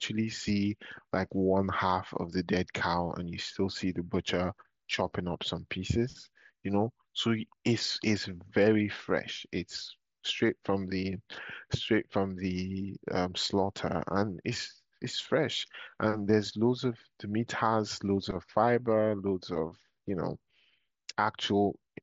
literally see like one half of the dead cow, and you still see the butcher chopping up some pieces, you know. So y- it's it's very fresh. It's straight from the straight from the um, slaughter, and it's it's fresh. And there's loads of the meat has loads of fiber, loads of you know actual